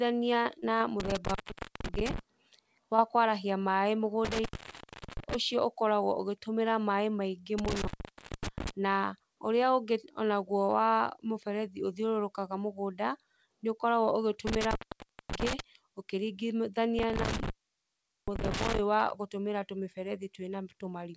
na wa kũarahia maaĩ mũgũnda-inĩ, ũcio ũkoragwo ũkihuthĩra maaĩ maingĩ na ũrĩa ũngĩ o naguo wa mũberethi ũthiũrũrũkaga mũgũnda nĩ ũkoragwo ugĩtũmĩra ukĩringithania ũyũ wa gũtũmĩra tũmĩberethi twĩ na tũmarima.